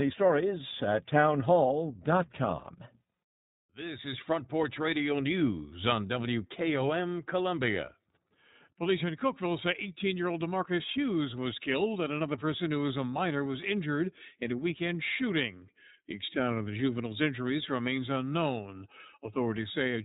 these stories at townhall.com. This is Front Porch Radio News on WKOM Columbia. Police in Cookeville say 18 year old Demarcus Hughes was killed and another person who was a minor was injured in a weekend shooting. The extent of the juvenile's injuries remains unknown. Authorities say a